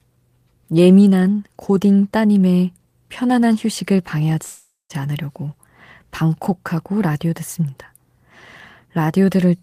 예민한 고딩 따님의 편안한 휴식을 방해하지 않으려고 방콕하고 라디오 듣습니다. 라디오 들을